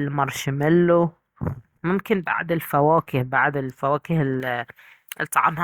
المارشميلو ممكن بعد الفراكه بعد الفواكه الي طعمها